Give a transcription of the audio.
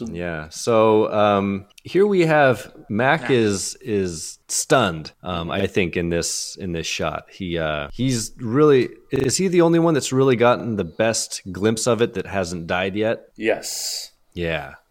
Yeah. So um here we have Mac is is stunned um I think in this in this shot. He uh he's really is he the only one that's really gotten the best glimpse of it that hasn't died yet? Yes. Yeah.